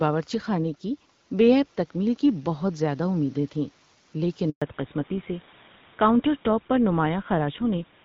باورچی خانے کی بے عیب تکمیل کی بہت زیادہ امیدیں تھیں لیکن بدقسمتی سے, کاؤنٹر ٹاپ پر نمایاں خراشوں نے